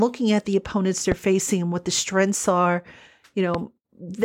looking at the opponents they're facing and what the strengths are, you know, that